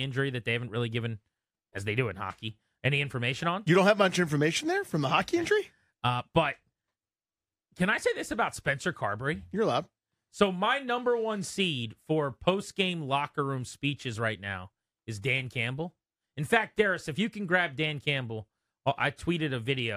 injury that they haven't really given, as they do in hockey, any information on. You don't have much information there from the hockey injury? Uh, but can I say this about Spencer Carbery? You're allowed. So my number one seed for post game locker room speeches right now is Dan Campbell. In fact, Darius, if you can grab Dan Campbell, oh, I tweeted a video.